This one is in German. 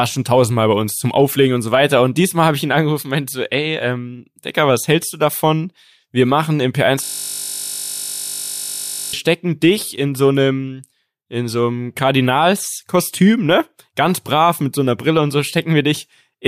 schon tausendmal bei uns zum Auflegen und so weiter. Und diesmal habe ich ihn angerufen und meinte so, ey, ähm, Decker, was hältst du davon? Wir machen im P1 so stecken dich in so einem in so einem Kardinalskostüm, ne? Ganz brav mit so einer Brille und so stecken wir dich